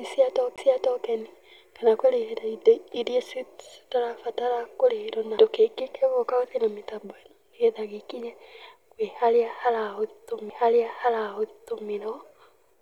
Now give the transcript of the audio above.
cia token i, kana kũrĩhĩra indo ĩira citarabatara kũrĩhĩrũo na kĩndũ kĩngĩ koguo ũkahũthĩra mĩtambo ĩno nĩgetha gĩkinye harĩa haratũmĩrũo